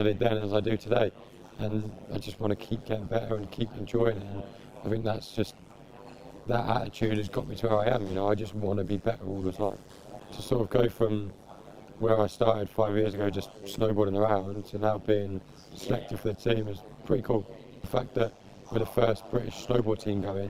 did then as I do today. And I just want to keep getting better and keep enjoying it. And I think that's just, that attitude has got me to where I am, you know, I just want to be better all the time. To sort of go from where I started five years ago, just snowboarding around, to now being selected for the team is pretty cool. The fact that we're the first British snowboard team going,